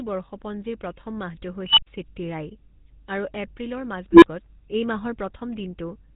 বৰ্ষপঞ্জীৰ প্ৰথম মাহটো হৈছে চিট্টিৰাই আৰু এপ্ৰিলৰ মাজভাগত এই মাহৰ প্ৰথম দিনটো